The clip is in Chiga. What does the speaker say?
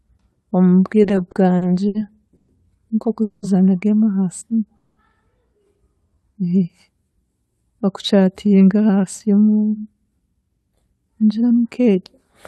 omu bwire bwangye nk'okuzaana game aha simu, oku chartinga aha simu ningira nink'eryo.